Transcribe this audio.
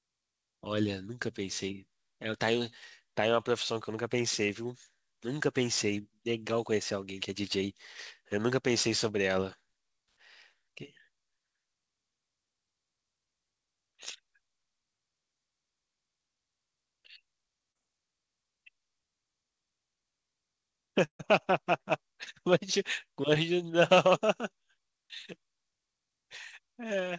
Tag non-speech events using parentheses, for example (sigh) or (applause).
Olha, nunca pensei. É, tá aí, um, tá aí uma profissão que eu nunca pensei, viu? Nunca pensei. Legal conhecer alguém que é DJ. Eu nunca pensei sobre ela. Que- (laughs) Imagina, imagina, não. (laughs) É.